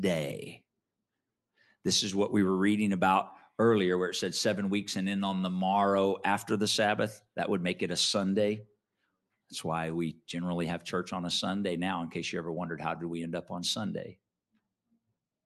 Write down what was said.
day. This is what we were reading about earlier, where it said seven weeks and then on the morrow after the Sabbath. That would make it a Sunday. That's why we generally have church on a Sunday now, in case you ever wondered how did we end up on Sunday.